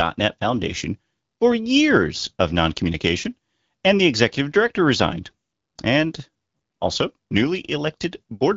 .NET Foundation for years of non-communication, and the executive director resigned. And also, newly elected board